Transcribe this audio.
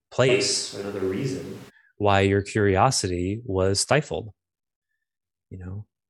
place or another reason why your curiosity was stifled. You know,